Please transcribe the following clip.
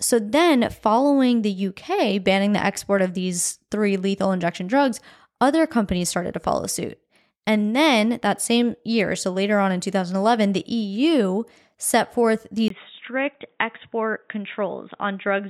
So then, following the UK banning the export of these three lethal injection drugs, other companies started to follow suit. And then that same year, so later on in 2011, the EU set forth these strict export controls on drugs